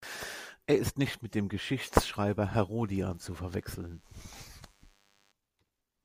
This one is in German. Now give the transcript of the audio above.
Er ist nicht mit dem Geschichtsschreiber Herodian zu verwechseln.